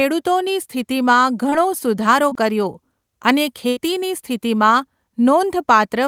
ખેડૂતોની સ્થિતિમાં ઘણો સુધારો કર્યો અને ખેતીની સ્થિતિમાં નોંધપાત્ર